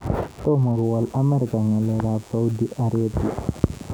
Tomokowol Amerika ngalek ab Saudi Arabia.